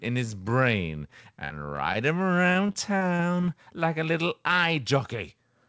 in his brain and ride him around town like a little eye jockey.